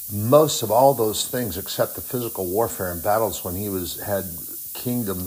Most of all those things, except the physical warfare and battles when he was had kingdoms